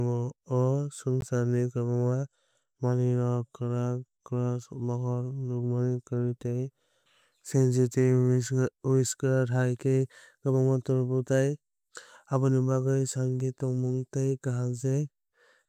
tongnai. O swngcharni kwbangma manwirok kwrak claws mokol nukmani kwrwi tei sensitive whiskers hai khe khakchangma tubuo. Tai abo bai sakani tongmung tei kaham khe